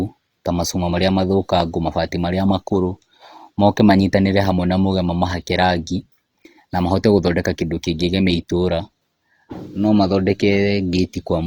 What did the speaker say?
ta macuma marĩa mathũkangu, mabati marĩa makũrũ. Moke manyitanĩre hamwe na moige mamahake rangi na mahote gũthondeka kindũ kĩngĩgemia itũra. No mathondeke gate kwa